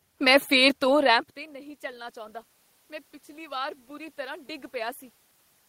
ਮੈਂ ਫਿਰ ਤੋਂ ਰੈਂਪ 'ਤੇ ਨਹੀਂ ਚੱਲਣਾ ਚਾਹੁੰਦਾ। ਮੈਂ ਪਿਛਲੀ ਵਾਰ ਬੁਰੀ ਤਰ੍ਹਾਂ ਡਿੱਗ ਪਿਆ ਸੀ।